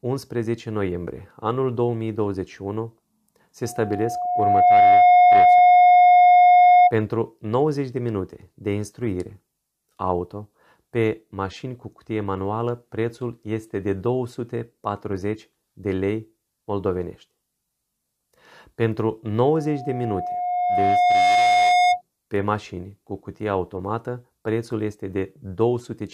11 noiembrie anul 2021 se stabilesc următoarele prețuri. Pentru 90 de minute de instruire auto, pe mașini cu cutie manuală prețul este de 240 de lei moldovenești. Pentru 90 de minute de instruire auto pe mașini cu cutie automată, prețul este de 250